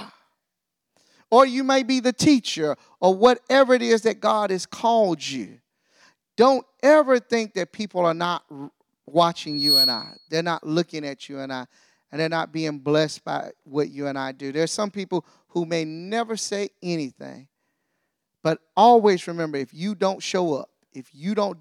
Or you may be the teacher or whatever it is that God has called you. Don't ever think that people are not watching you and I. They're not looking at you and I and they're not being blessed by what you and I do. There's some people who may never say anything, but always remember if you don't show up, if you don't